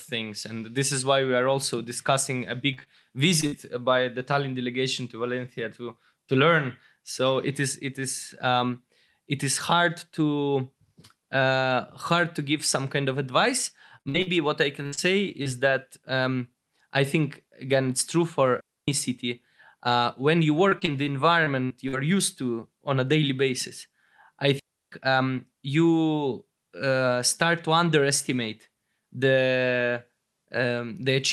things, and this is why we are also discussing a big visit by the Tallinn delegation to Valencia to to learn. So it is it is um, it is hard to uh, hard to give some kind of advice. Maybe what I can say is that um, I think again it's true for city. Uh, when you work in the environment you are used to on a daily basis, I um, you uh, start to underestimate the um, the